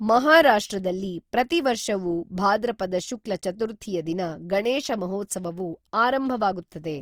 ಮಹಾರಾಷ್ಟ್ರದಲ್ಲಿ ಪ್ರತಿವರ್ಷವೂ ಭಾದ್ರಪದ ಶುಕ್ಲ ಚತುರ್ಥಿಯದಿನ ಗಣೇಶ ಮಹೋತ್ಸವವು ಆರಂಭವಾಗುತ್ತದೆ